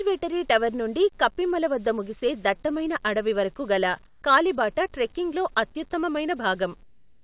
Observatory tower నుండి కప్పిమల వద్ద ముగిసే దట్టమైన అడవి వరకు గల కాలిబాట ట్రెక్కింగ్లో అత్యుత్తమైన భాగం.